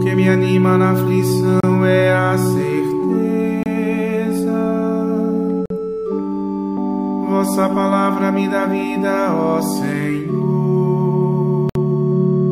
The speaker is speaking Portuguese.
me anima na aflição é a certeza. Vossa palavra me dá vida, ó Senhor.